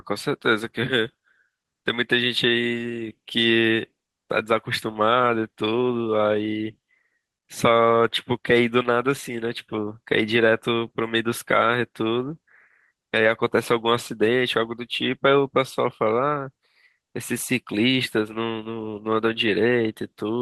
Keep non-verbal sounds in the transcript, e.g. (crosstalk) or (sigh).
com certeza que (laughs) tem muita gente aí que tá desacostumada e tudo, aí só tipo quer ir do nada assim, né? Tipo, quer ir direto pro meio dos carros e tudo. E aí acontece algum acidente, algo do tipo, aí o pessoal fala, "Ah, Esses ciclistas não, não, não andam direito e tudo.